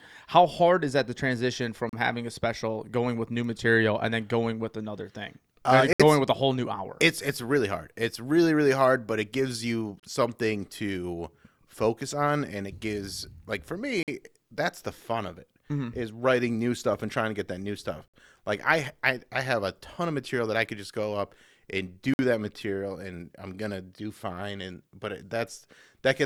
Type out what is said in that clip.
How hard is that the transition from having a special, going with new material, and then going with another thing? uh, going with a whole new hour. It's it's really hard. It's really really hard, but it gives you something to focus on, and it gives like for me, that's the fun of it mm-hmm. is writing new stuff and trying to get that new stuff. Like I, I I have a ton of material that I could just go up and do that material, and I'm gonna do fine. And but it, that's that